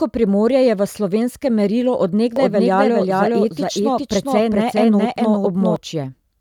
Primorje je v slovenskem merilu od nekdaj veljalo za etično precej neenotno območje.